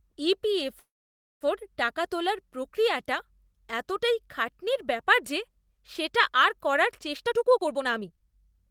EPFO র টাকা তোলার প্রক্রিয়াটা এতটাই খাটনির ব্যাপার যে সেটা আর করার চেষ্টাটুকুও করবো না আমি।